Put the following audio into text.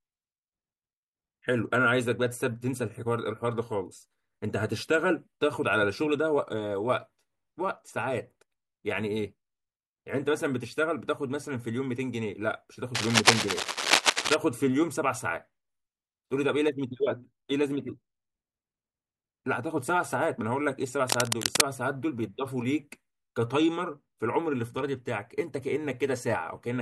حلو انا عايزك بقى تسيب تنسى الحوار الحوار ده خالص انت هتشتغل تاخد على الشغل ده و- آه، وقت وقت ساعات يعني ايه؟ يعني انت مثلا بتشتغل بتاخد مثلا في اليوم 200 جنيه لا مش هتاخد في اليوم 200 جنيه هتاخد في اليوم سبع ساعات تقول لي طب ايه لازمه الوقت ايه لازمه ال- لا هتاخد سبع ساعات ما انا هقول لك ايه السبع ساعات دول السبع ساعات دول بيتضافوا ليك كتايمر في العمر الافتراضي بتاعك انت كانك كده ساعه او كانك